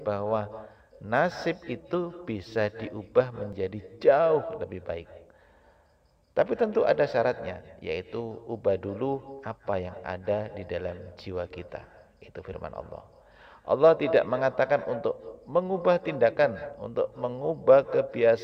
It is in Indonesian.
bahwa nasib itu bisa diubah menjadi jauh lebih baik. Tapi tentu ada syaratnya, yaitu ubah dulu apa yang ada di dalam jiwa kita. Itu firman Allah. Allah tidak mengatakan untuk mengubah tindakan, untuk mengubah kebiasaan